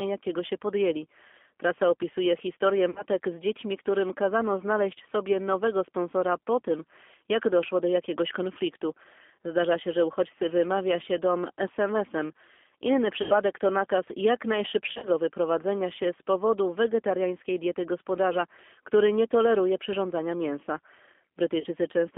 jakiego się podjęli. Prasa opisuje historię matek z dziećmi, którym kazano znaleźć sobie nowego sponsora po tym, jak doszło do jakiegoś konfliktu. Zdarza się, że uchodźcy wymawia się dom SMS-em. Inny przypadek to nakaz jak najszybszego wyprowadzenia się z powodu wegetariańskiej diety gospodarza, który nie toleruje przyrządzania mięsa. Brytyjczycy często